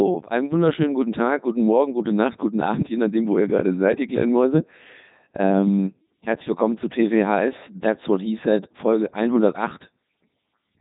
einen wunderschönen guten Tag, guten Morgen, gute Nacht, guten Abend, je nachdem, wo ihr gerade seid, ihr kleinen Mäuse. Ähm, herzlich willkommen zu TVHS, That's What He Said, Folge 108.